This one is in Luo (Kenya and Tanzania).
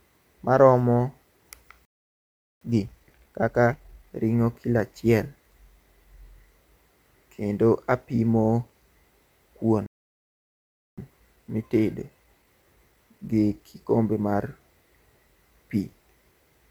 maromo gi kaka ringo kilo achiel kendo apimo kuon mitedo gi kombe mar pii.